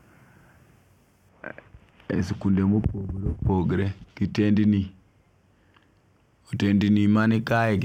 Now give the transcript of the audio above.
E sikunde mopogore opogore. Kitendni otendni mani kae